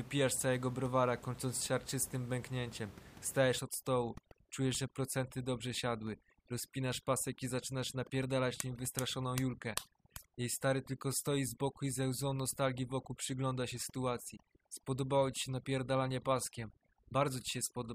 Wypijasz całego browara, kończąc siarczystym bęknięciem. Stajesz od stołu. Czujesz, że procenty dobrze siadły. Rozpinasz pasek i zaczynasz napierdalać nim wystraszoną Julkę. Jej stary tylko stoi z boku i ze łzą nostalgii wokół przygląda się sytuacji. Spodobało ci się napierdalanie paskiem. Bardzo ci się spodobało.